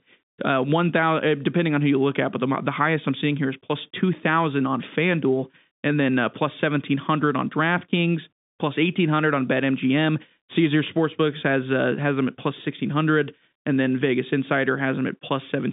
uh, one thousand, uh, depending on who you look at, but the, the highest I'm seeing here is plus two thousand on FanDuel, and then uh, plus seventeen hundred on DraftKings, plus eighteen hundred on BetMGM. Caesar Sportsbooks has uh, has them at plus sixteen hundred, and then Vegas Insider has them at plus seventeen